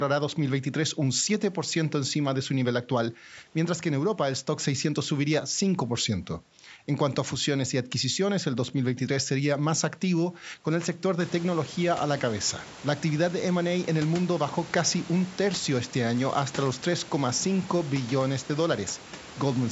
2023 un 7% encima de su nivel actual, mientras que en Europa el stock 600 subiría 5%. En cuanto a fusiones y adquisiciones, el 2023 sería más activo con el sector de tecnología a la cabeza. La actividad de M&A en el mundo bajó casi un tercio este año hasta los 3,5 billones de dólares. Goldman